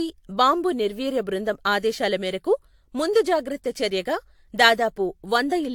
bomb నిర్వీర్య బృందం ఆదేశాల మేరకు ముందు జాగ్రత్త చర్యగా దాదాపు వంద